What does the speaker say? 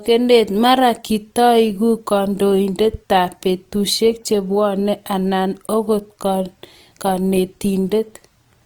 orokenet, mara kitaeku kandoindetab betusiek che bwanei anan akot kanetindet.